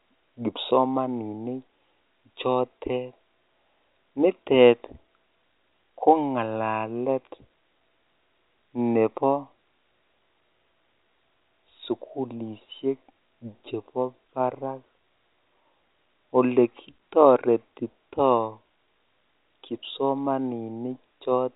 kipsomaninik chotet, nitet ko ngalalet nebo sukulishek chebo barak olekitoretito kipsomaninik